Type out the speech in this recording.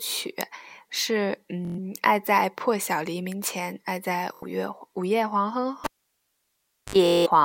曲》是嗯爱在破晓黎明前，爱在五月午夜黄昏后，夜黄